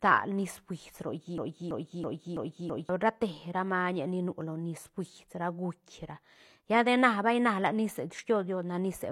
stal nis fuis ro lliú ra te ra mañie ni nu lo nis fuis ra guitk ra lla de na bai na la nise skios dios la nise